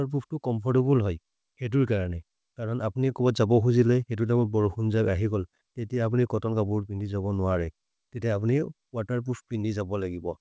प्रूफ् तो चोम्फोर्तब्ले है। एतु कर्ने करन् अप्ने कपद् जब होजिले एतु दमर् बरोहुन्। जग अहिकोल् तेते अप्ने चोत्तोन् कपुर् पिन्ति जबन् वरे तेते अप्ने वतेर् प्रूफ् पिन्ति जब। लगिब